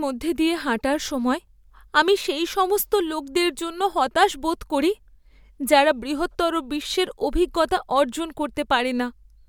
মধ্যে দিয়ে হাঁটার সময়, আমি সেই সমস্ত লোকদের জন্য হতাশ বোধ করি যারা বৃহত্তর বিশ্বের অভিজ্ঞতা অর্জন করতে পারে না।